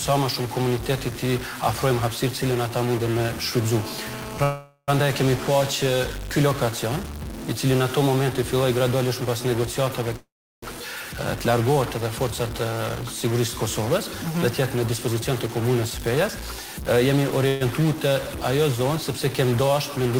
sa më shumë komunitetit i afrojmë hapsirë cilin ata munden me shrydzu. Pra ndaj kemi po që ky lokacion, i cili në ato momente filloi gradualisht pas negociatave të largohet edhe forcat e sigurisë të Kosovës mhm. dhe të jetë në dispozicion të komunës së Pejas. Jemi orientuar te ajo zonë sepse kemi dashur me